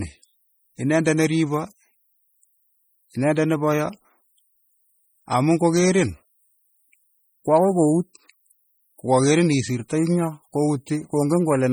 nii, inendet ne riipo, inendet ne poyo, amu ng'o keerin, ko akoi ko uut ko ka keerin isirtoi eng' yo, ko uti ko ng'en kole